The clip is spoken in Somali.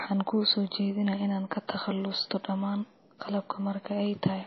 Waxaan kuu soo jeedinayaa inaad ka takhalusto dhammaan qalabka marka ay tahay